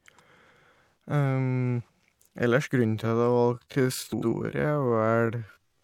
Ellers, grunnen til at jeg valgte historie, er vel